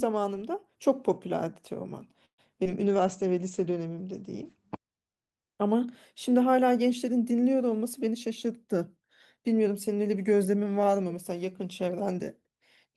zamanımda çok popülerdi Teoman. Benim üniversite ve lise dönemimde diyeyim. Ama şimdi hala gençlerin dinliyor olması beni şaşırttı. Bilmiyorum senin öyle bir gözlemin var mı? Mesela yakın çevrende